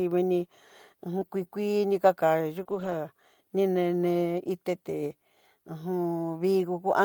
mení uj kuii kuii ni kaka yukú já ni nen ité té'e uju vii ngu